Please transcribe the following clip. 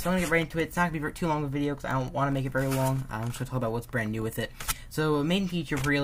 so I'm going to get right into it. It's not going to be too long of a video because I don't want to make it very long. I'm just going to talk about what's brand new with it. So the main feature really